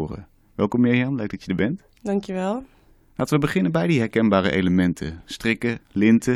voren. Welkom Mirjam, leuk dat je er bent. Dankjewel. Laten we beginnen bij die herkenbare elementen. Strikken, linten,